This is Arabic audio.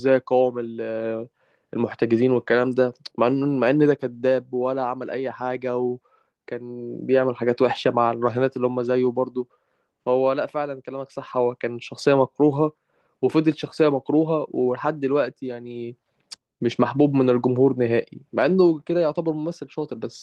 ازاي قاوم ال- المحتجزين والكلام ده مع ان مع ان ده كذاب ولا عمل اي حاجه وكان بيعمل حاجات وحشه مع الرهينات اللي هم زيه برضه هو لا فعلا كلامك صح هو كان شخصية مكروهة وفضل شخصية مكروهة ولحد دلوقتي يعني مش محبوب من الجمهور نهائي مع انه كده يعتبر ممثل شاطر بس